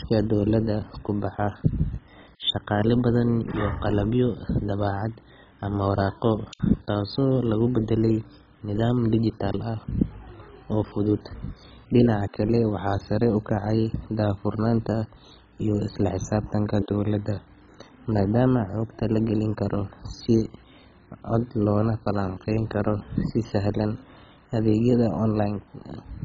dowladda ku baxa shaqaale badan iyo qalabyo daabacaad ama waraaqo, taasoo lagu beddelay nidaam dijital ah oo fudud. Dhinaca kale, waxaa sare u kacay daahfurnaanta iyo isla xisaabtanka dowladda, maadaama xogta la galin karo si cad loona falanqayn karo si sahlan. Adeegyada online ka